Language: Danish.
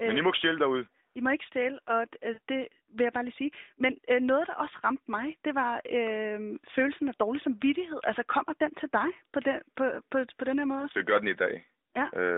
Men øh, I må ikke stjæle derude. I må ikke stjæle, og det, øh, det vil jeg bare lige sige. Men øh, noget, der også ramte mig, det var øh, følelsen af dårlig samvittighed. Altså, kommer den til dig på den, på, på, på den her måde også? Det gør den i dag. Ja. Øh,